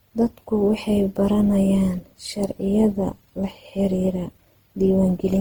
Dadku waxay baranayaan sharciyada la xiriira diiwaangelinta.